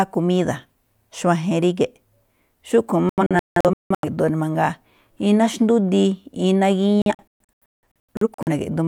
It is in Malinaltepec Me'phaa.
komída̱, xuajen ríge̱ꞌ, xúꞌkhue̱n máꞌ nandoo ma̱geꞌdoo ne̱ mangaa, iná xndúdii, iná gíñáꞌ. Rúꞌkhue̱n na̱ge̱ꞌdoo